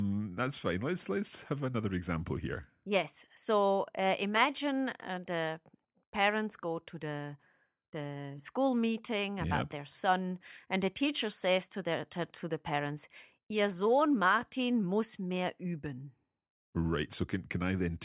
that's fine. Let's let's have another example here. Yes. So uh, imagine uh, the parents go to the the school meeting about yep. their son, and the teacher says to their to the parents, "Ihr Sohn Martin muss mehr üben." Right. So can can I then